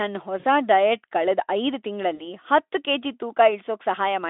ನನ್ ಹೊಸ ಡಯಟ್‌ ಕಳೆದ್ ಐದು ತಿಂಗ್ಳಲ್ಲಿ ಹತ್ತು ಕೆ.ಜಿ. ತೂಕ ಇಳ್ಸೋಕ್‌ ಸಹಾಯ